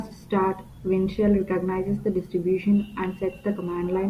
start, WinShell recognizes the distribution and sets the command-line